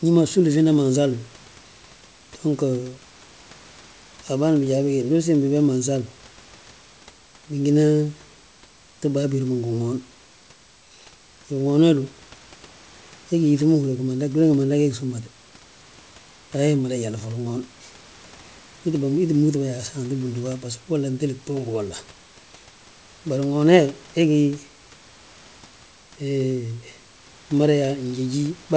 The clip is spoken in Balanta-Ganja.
Ñí ma fsúmli fiinda Mansal, dongoo, a bâan bijaa bége ndu usiim biyaa Mansal, bingina to baatir mo ngi ŋoon. Iyoo, ŋoon he du, he gí yíŧi ma húri yaa gwilin gimanda gee gi súmmate, a he mmada yali foloŋ ŋoon. Iti múuŧ bà saanti bindúba, baso nŧili gtuugin bigolla. Bari ŋoon he, he gí, hee mmada yaa njeji,